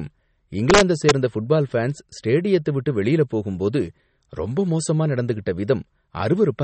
இங்கிலாந்த சேர்ந்த football fans ஸ்டேடியத்தை விட்டு வெளியில போகும்போது ரொம்ப மோசமா நடந்துகிட்ட விதம் அருவருப்பா